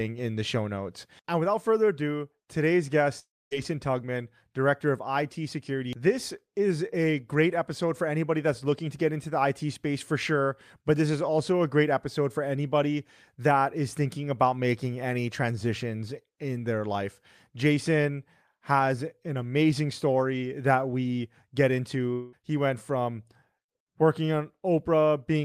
in the show notes. And without further ado, Today's guest Jason Tugman, Director of IT Security. This is a great episode for anybody that's looking to get into the IT space for sure, but this is also a great episode for anybody that is thinking about making any transitions in their life. Jason has an amazing story that we get into. He went from working on Oprah, being